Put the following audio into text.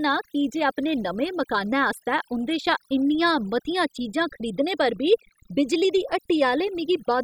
आं की जे अपने नमें मकानै आस्तै उं'दे शा इन्नियां मतियां चीजां खरदीने पर बी बिजली दी हट्टी आह्‌ले मिगी